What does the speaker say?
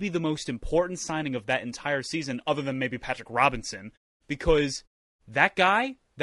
the most important signing of that entire season, other than maybe Patrick Robinson, because that guy